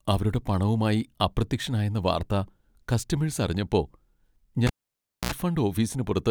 അവരുടെ പണവുമായി അപ്രത്യക്ഷനായെന്ന വാർത്ത കസ്റ്റമേഴ്സ് അറിഞ്ഞപ്പോ ചിറ്റ് ഫണ്ട് ഓഫീസിന് പുറത്ത്